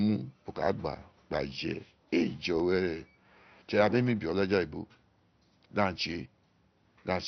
muu o ka gba gba je ee jo were aghaan bemi bi okaja oyibo di aghaan di aghan tse di aghaan